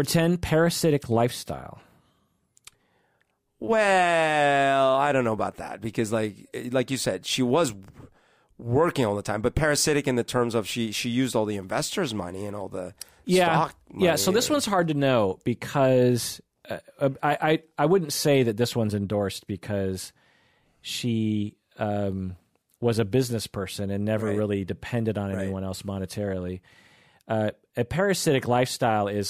10 parasitic lifestyle well, I don't know about that because, like, like you said, she was working all the time, but parasitic in the terms of she she used all the investors' money and all the yeah yeah. So this one's hard to know because uh, uh, I, I I wouldn't say that this one's endorsed because she um, was a business person and never right. really depended on right. anyone else monetarily. Uh, a parasitic lifestyle is